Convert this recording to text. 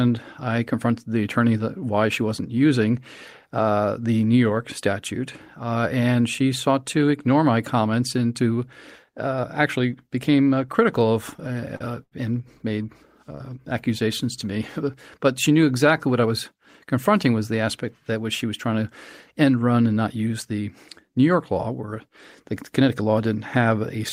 I confronted the attorney that why she wasn't using uh, the New York statute, uh, and she sought to ignore my comments and to uh, actually became uh, critical of uh, and made accusations to me. but she knew exactly what I was confronting was the aspect that which she was trying to end run and not use the New York law, where the Connecticut law didn't have a